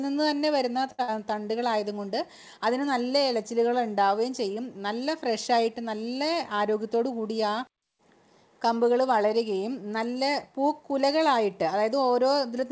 നിന്ന് തന്നെ വരുന്ന തണ്ടുകളായതുകൊണ്ട് അതിന് നല്ല ഇളച്ചിലുകൾ ഉണ്ടാവുകയും ചെയ്യും നല്ല ഫ്രഷായിട്ട് നല്ല ആരോഗ്യത്തോടു കൂടിയ കമ്പുകൾ വളരുകയും നല്ല പൂക്കുലകളായിട്ട് അതായത് ഓരോ ഇതിൽ